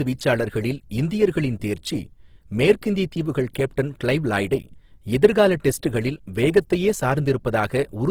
வீச்சாளர்களில் இந்தியர்களின் தேர்ச்சி மேற்கிந்திய தீவுகள் கேப்டன் கிளைவ் லாயிட்டை எதிர்கால டெஸ்ட்டுகளில் வேகத்தையே சார்ந்திருப்பதாக